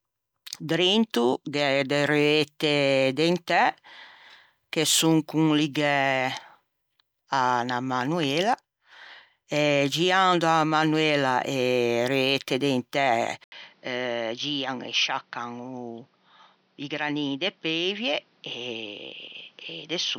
Drento gh'é de reuette dentæ che son conligæ à unna manoela e giando a manoela e reuette dentæ gian e sciaccan i granin de peivie e de